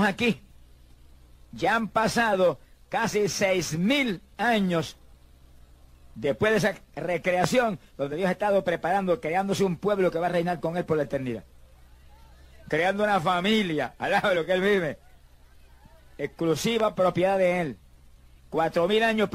aquí, ya han pasado casi seis mil años después de esa recreación donde Dios ha estado preparando, creándose un pueblo que va a reinar con Él por la eternidad. Creando una familia, de lo que Él vive. Exclusiva propiedad de Él. Cuatro mil años